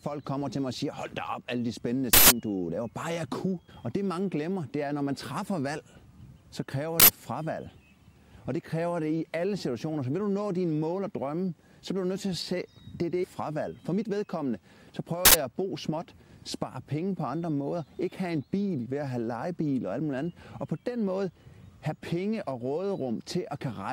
folk kommer til mig og siger, hold da op, alle de spændende ting, du laver. Bare jeg kunne. Og det mange glemmer, det er, at når man træffer valg, så kræver det fravalg. Og det kræver det i alle situationer. Så vil du nå dine mål og drømme, så bliver du nødt til at se, det er det, fravalg. For mit vedkommende, så prøver jeg at bo småt, spare penge på andre måder, ikke have en bil ved at have legebil og alt muligt andet. Og på den måde have penge og råderum til at kan